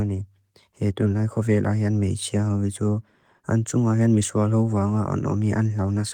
ni. He dun lai kovela hen mi tsua hoi tsua. An tsu nga hen mi tsua lo vawa ang om hi ang thlau na